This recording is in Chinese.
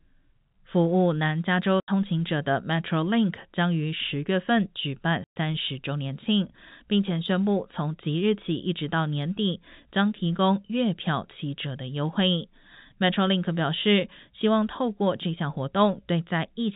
服务南加州通勤者的 MetroLink 将于十月份举办三十周年庆，并且宣布从即日起一直到年底将提供月票七折的优惠。MetroLink 表示，希望透过这项活动，对在疫